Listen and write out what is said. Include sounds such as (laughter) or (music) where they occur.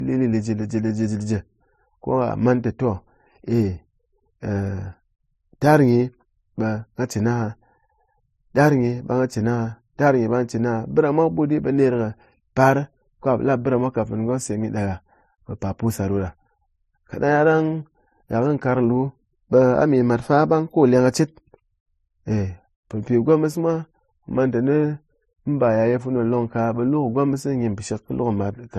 li li lɨjé lɨjé lɨjé lɨjé ko ghá man nte toh (hesitation) ah tar nyi be gha chin aha tar nyi be gha cɨn aha tar nyi be gha chin aha bɨɗa mwa ɓut ɓe ner kɨ par ko gha po lap biɗa mwa kafin ko sem ɗap gha kɨ par pus ɗa ɗoɗa, káɗangyadang gha kɨ nkarng lu ɓe gha mi mat fa ɓang ko leng kɨ chit eh mpipi gomes mwa man ténɨ ba yaye funu ɗeka ɓe lu gomes nyi mbɨshik kɨ lu mat ka